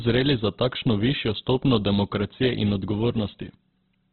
zreli za takšno višjo stopnjo demokracije in odgovornosti?